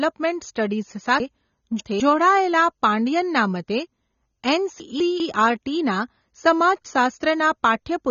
development Studies સાથે, જોડાયેલા પાંડિયનના મતે, એનસીઈઆરટી ના, સમાજશાસ્ત્ર ના